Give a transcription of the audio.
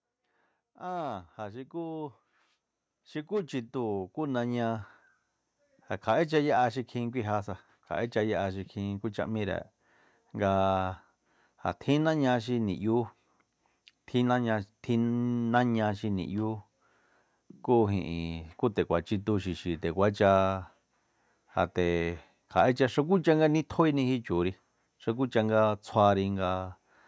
Aa ja xuku- xuku chitúu ku naña ja kja'echa ya'a xikjin kui jasa kja'echa ya'a xikjin kucha m'íre nga ja tjin naña xi ni'yú-tjin naña xi ni'yú ku ijin kú te k'ua chitu xixi nde kuacha ja nde kja'echa xukucha nga nitjóiniji churi xukucha nga tsjuari nga